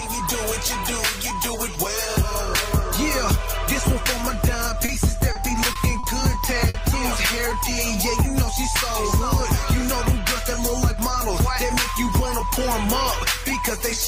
they